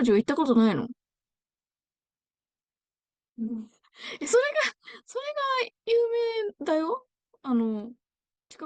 丁行ったことないのえ、それが、それが有名だよ。あの、近